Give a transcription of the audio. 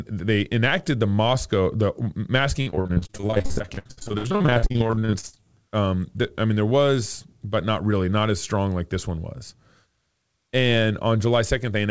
they enacted the Moscow the masking ordinance July second. So there's no masking ordinance. Um, that, I mean there was, but not really, not as strong like this one was. And on July second, they